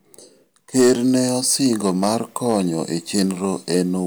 Ker ne osingo mar konyo e chenrono en